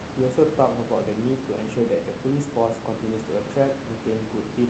he also talked about the need to ensure that the police force continues to attract retain good